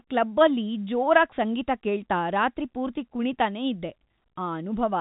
ಕ್ಲಬ್ಬಲ್ಲಿ ಜೋರಾಗ್ ಸಂಗೀತ ಕೇಳ್ತಾ ರಾತ್ರಿ ಪೂರ್ತಿ ಕುಣೀತಾನೇ ಇದ್ದೆ. ಆ ಅನುಭವ